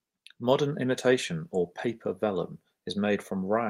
Modern imitation or "paper vellum" is made from rag